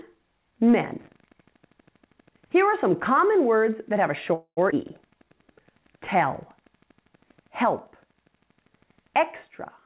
men. Here are some common words that have a short E. Tell, help, extra,